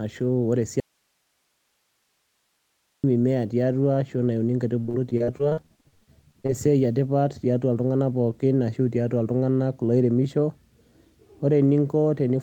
ashu wore esiai mimea tiatua ashu nauni inkaitubulu tiatua naa esiai etipat tiatua iltunganak pookin ashu tiatua iltunganak loo iremisho, wore eninko tenifunza